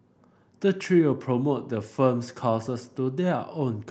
the trio promote the firm's courses to their own